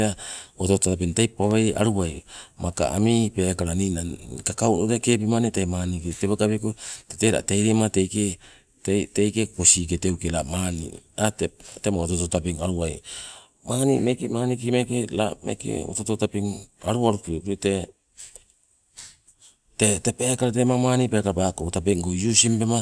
oto tabeng tei pawai aluwai maka ami peekala ninang kakau loida keebema tei maani ke tewa leko gaweko la tei kosii ke teuke la maani temo oto oto tabeng aluwai. Maani ke meeke, maani meeke la oto oto tabeng aluwalupe ule tee- tee lema manni peekabako tabeng go using bema,